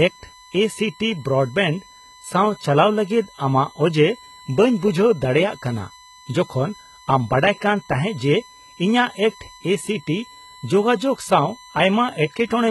act (ACT) broadband ᱥᱟᱶ ᱪᱟᱞᱟᱣ ᱞᱟᱹᱜᱤᱫ ᱟᱢᱟᱜ ᱚᱡᱮ ᱵᱟᱹᱧ ᱵᱩᱡᱷᱟᱹᱣ ᱫᱟᱲᱮᱭᱟᱜ ᱠᱟᱱᱟ, ᱡᱚᱠᱷᱚᱱ ᱟᱢ ᱵᱟᱰᱟᱭ ᱠᱟᱱ ᱛᱟᱦᱮᱸᱜ ᱠᱡᱮ ᱤᱧᱟᱹᱜ ᱮᱠᱴ( ACT) ᱡᱳᱜᱟᱡᱳᱜ ᱥᱟᱶ ᱟᱭᱢᱟ ᱮᱴᱠᱮᱴᱚᱲᱮ